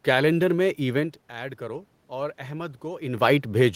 calendar میں event add کرو اور احمد کو انوایٔٹ بھیج